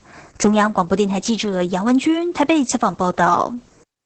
中央广播电台记者杨文军台北采访报道。